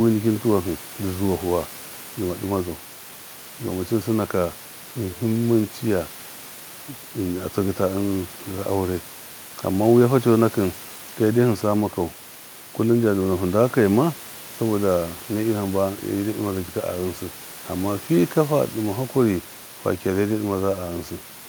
nikin tuwahɨ dɨ zuwafu was dɨma dɨma zai, demacɨn sɨna ka muhɨm man ciya a tsɨgɨ ta ɨn aure amma wiya fa cɔnakɨn kai dai hɨnsa makau, kullum nda dɔnafu nda kai ma abɔ hai hamba yedde dɨmaza jika a ghɨnsɨ! Amma fika fa dima hakini, fa kiya yadde a dɨma za jika a, ghɨnsɨ amma fika fa dɨma hakuri fa kiya yadde dɨmaza a ghɨnsɨ